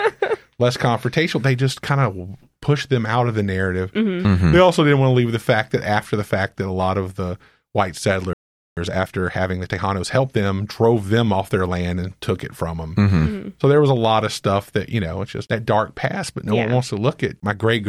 less confrontational, they just kind of pushed them out of the narrative. Mm-hmm. Mm-hmm. They also didn't want to leave the fact that after the fact that a lot of the white settlers after having the Tejanos help them, drove them off their land and took it from them. Mm-hmm. Mm-hmm. So there was a lot of stuff that, you know, it's just that dark past, but no yeah. one wants to look at my great